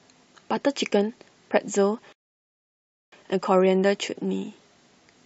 Butter Chicken Pretzel and Coriander Chutney